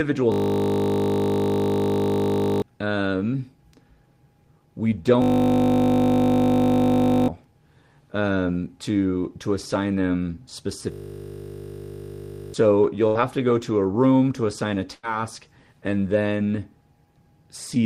individual um, we don't um, to to assign them specific So you'll have to go to a room to assign a task and then see